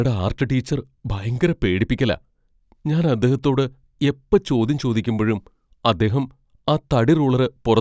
Art teacher ഭയങ്കര പേടിപ്പിക്കലാ. ഞാൻ അദ്ദേഹത്തോട് എപ്പോ ചോദ്യം ചോദിക്കുമ്പഴും അദ്ദേഹം ആ തടിറൂളറ്